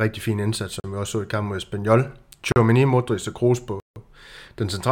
rigtig fin indsats, som vi også så i kampen mod Espanyol. Chomini, Modric og Kroos på den centrale